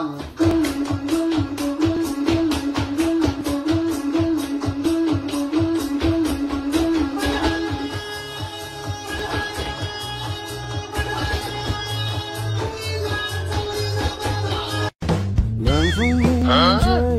看。